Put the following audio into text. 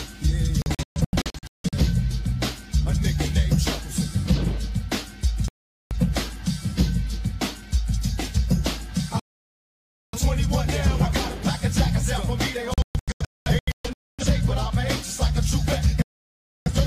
nigga named Troublesome. I 21 now. I got a pack of jackets for me. They hold the Ain't to shake, but I just like a true vet. dirt